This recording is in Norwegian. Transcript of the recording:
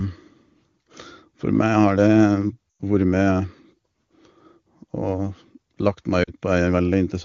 for meg har det vore med og lagt meg ut på ei veldig